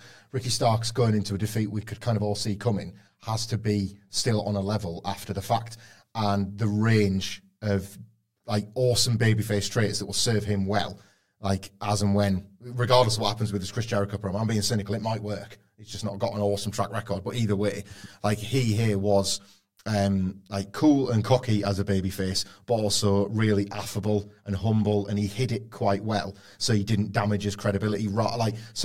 Ricky Starks going into a defeat we could kind of all see coming has to be still on a level after the fact. And the range of like awesome babyface traits that will serve him well, like as and when, regardless of what happens with this Chris Jericho promo, I'm being cynical, it might work. It's just not got an awesome track record. But either way, like he here was um, like cool and cocky as a babyface, but also really affable and humble, and he hid it quite well, so he didn't damage his credibility. like